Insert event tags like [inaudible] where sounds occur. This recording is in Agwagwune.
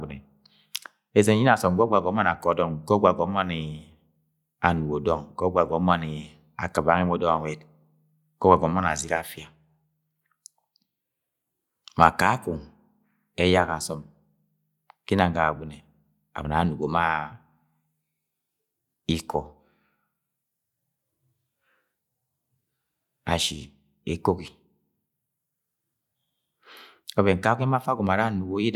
Agwagunẹ, Ẹzẹm jinang agọm ga ọgwu agom mọ ni akọ dọng, ga ọgwu agọm mọ aktp bang emo dọng a nwẹt, ga ọgwu agọm mọ ni aziga afia, ma kakong ẹyak agọm ginang ga Agwagune aboni amugo ma a iko [hesitation] aghi ekogi, ọvẹn kakọng emo agọmo anugo